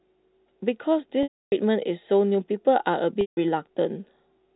because this treatment is so new people are A bit reluctant